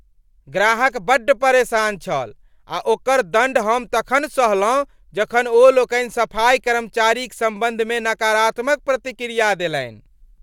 ग्राहक बड्ड परेशान छल आ ओकर दण्ड हम तखन सहलहुँ जखन ओ लोकनि सफाइ कर्मचारीक सम्बन्धमे नकारात्मक प्रतिक्रिया देलनि।